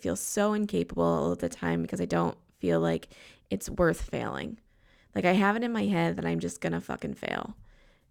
feel so incapable all the time because I don't feel like it's worth failing. Like I have it in my head that I'm just gonna fucking fail.